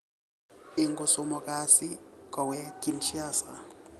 eng kosomok kasi koweek Kinsasha